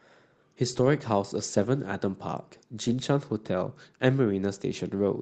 Historic House of Seven Adam Park Jinshan Hotel and Marina Station Road